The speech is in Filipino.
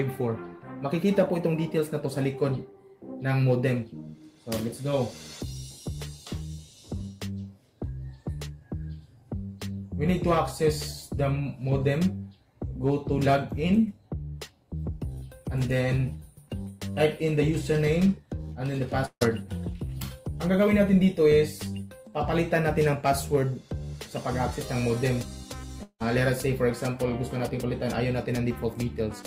Makikita po itong details na to sa likod ng modem. So, let's go. We need to access the modem. Go to login and then type in the username and then the password. Ang gagawin natin dito is, papalitan natin ng password sa pag-access ng modem. Uh, let us say, for example, gusto natin palitan, ayaw natin ang default details.